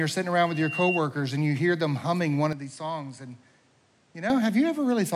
you're sitting around with your coworkers and you hear them humming one of these songs. And, you know, have you ever really thought